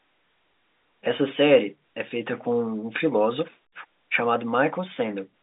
Essa série é feita com um filósofo chamado Michael Sandel,